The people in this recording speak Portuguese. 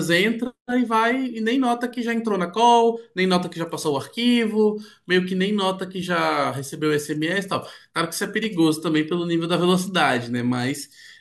entra e vai e nem nota que já entrou na call, nem nota que já passou o arquivo, meio que nem nota que já recebeu SMS e tal. Claro que isso é perigoso também pelo nível da velocidade, né? Mas